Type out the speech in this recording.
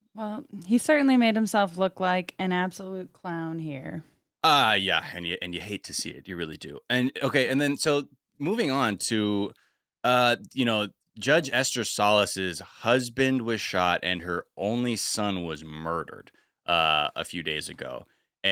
Well, he certainly made himself look like an absolute clown here. Uh yeah, and you and you hate to see it. You really do. And okay, and then so moving on to uh you know, Judge Esther Salas's husband was shot and her only son was murdered uh a few days ago.